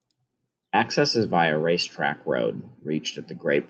Access is via Racetrack Road, reached at the Grapevine